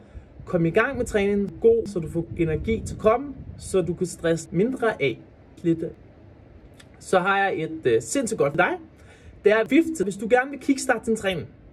komme i gang med træningen, så du får god energi til kroppen, så du kan stresse lidt mindre af. Så har jeg et øh, sindssygt godt fif til dig. Det er, at hvis du gerne vil kickstarte din træning,